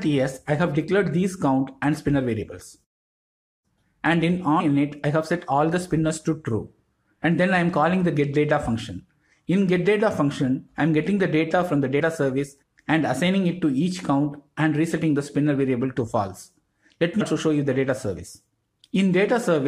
TS, I have declared these count and spinner variables. And in on init, I have set all the spinners to true. And then I am calling the get data function. In getData function, I'm getting the data from the data service and assigning it to each count and resetting the spinner variable to false. Let me also show you the data service. In data service,